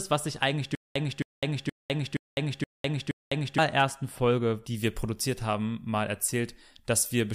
was sich eigentlich durch allerersten Folge, die wir produziert haben, mal erzählt, dass wir